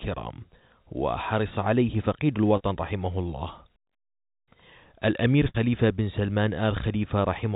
الكرام وحرص عليه فقيد الوطن رحمه الله الأمير خليفة بن سلمان آل خليفة رحمه